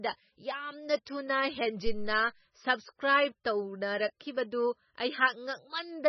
ꯌꯥꯝꯅ ꯊꯨꯅ ꯍꯦꯟꯖꯤꯟꯅ ꯁꯕꯁ꯭ꯀ꯭ꯔꯥꯏꯕ ꯇꯧꯅꯔꯛꯈꯤꯕꯗꯨ ꯑꯩꯍꯥꯛ ꯉꯛꯃꯟꯗꯅ